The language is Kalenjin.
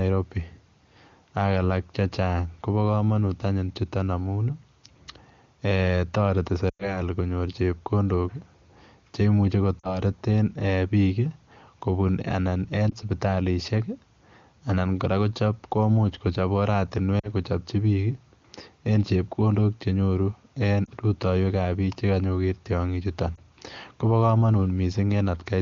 Nairobi ak alak checahng',kobo komonut anyun chuton amun toreti sergali konyor chepkondok cheimuche kotoreten biik kobun anan en sipitalisiek alan kora komuch kochob oratinuek kochopchi biik ii en chepkondok chenyoru en rutoiwek ab biik cheganyokoger tiong'ik chuton, kobo komonut missing en atkai